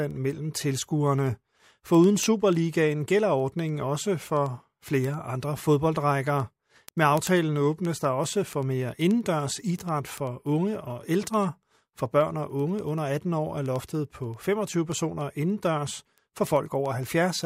mellem tilskuerne. For uden Superligaen gælder ordningen også for flere andre fodboldrækker. Med aftalen åbnes der også for mere indendørs idræt for unge og ældre. For børn og unge under 18 år er loftet på 25 personer indendørs, for folk over 70